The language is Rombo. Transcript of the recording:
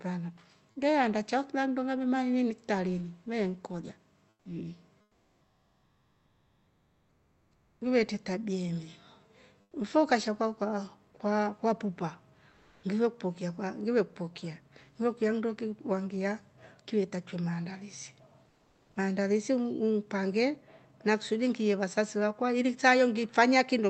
hapana nge andaa chao kila nndu kitareni vaenkora mmm!, ngivetre tabia imu ife ukasha kwakwa kwa kwapupa ngive kupokea nge kuiya nndo ki waangia kive takiwetakiwe mandalisi, maanadalisi unpange ngiiye vasasi kawa saa yo ngili fanya chi